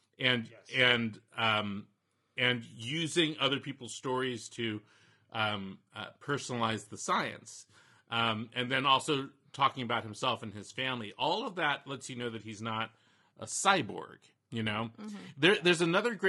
and yes. and um and using other people's stories to um, uh, personalize the science. Um, and then also talking about himself and his family. All of that lets you know that he's not a cyborg you know mm-hmm. there, there's another